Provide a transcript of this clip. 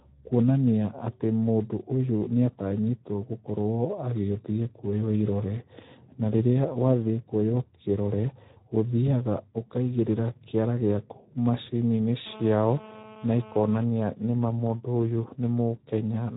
kuonania atĩ mũndũ ũyũ nĩ atanyĩtwo gũkorwo agĩthiĩ kuoywo irore na rĩrĩa wathiĩ kuoywo kirore ũthiaga ũkaigĩrĩra kĩara gĩaku maciniinĩ ciao na ikonania nĩma mũndũ ũyũ nĩ mũkenya